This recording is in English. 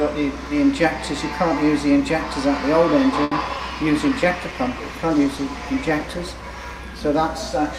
about the, the injectors. You can't use the injectors at the old engine. Use injector pump, but you can't use the injectors. So that's actually